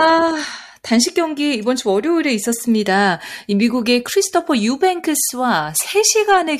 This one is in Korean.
아... 단식 경기 이번 주 월요일에 있었습니다. 미국의 크리스토퍼 유뱅크스와 3시간의